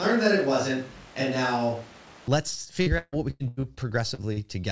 learned that it wasn't, and now." Let's figure out what we can do progressively together.